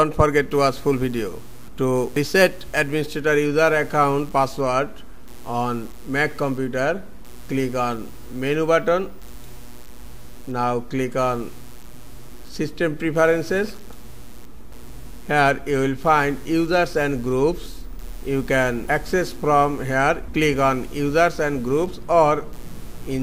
forget to watch full video. To reset administrator user account password on Mac computer click on menu button. Now click on system preferences here you will find users and groups you can access from here click on users and groups or in